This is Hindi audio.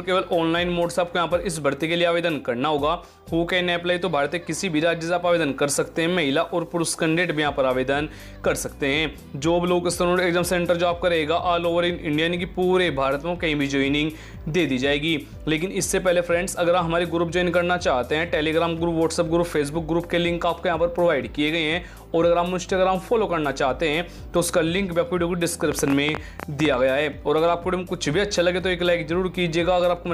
केवल ऑनलाइन मोड से आपको यहाँ पर इस भर्ती के लिए आवेदन करना होगा हु कैन अप्लाई तो भारत के किसी भी राज्य से आप आवेदन कर सकते हैं महिला और पुरुष कैंडिडेट भी यहाँ पर आवेदन कर सकते हैं जॉब लोकेशन और एग्जाम सेंटर जो आपका रहेगा ऑल ओवर इन इंडिया यानी कि पूरे भारत में कहीं भी ज्वाइनिंग दे दी जाएगी लेकिन इससे पहले फ्रेंड्स अगर आप हमारे ग्रुप ज्वाइन करना चाहते हैं tele Telegram group WhatsApp group Facebook group के लिंक आपको यहाँ पर प्रोवाइड किए गए हैं और अगर आप इंस्टाग्राम फॉलो करना चाहते हैं तो उसका लिंक भी आपको वीडियो को डिस्क्रिप्शन में दिया गया है और अगर आपको वीडियो में कुछ भी अच्छा लगे तो एक लाइक जरूर कीजिएगा अगर आपको